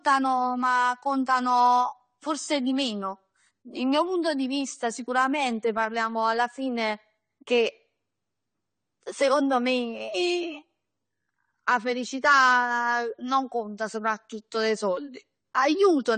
contano, ma contano forse di meno. Il mio punto di vista sicuramente parliamo alla fine che, secondo me 'a felicità non conta soprattutto dai soldi, aiutano